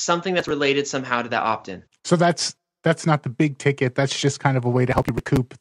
something that's related somehow to that opt-in so that's that's not the big ticket that's just kind of a way to help you recoup